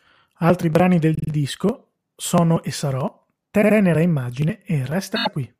Altri brani del disco: "Sono e sarò", "Tenera immagine" e "Resta qui".